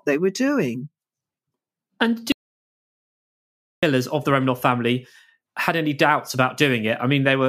they were doing. And do killers of the Romanov family had any doubts about doing it? I mean, they were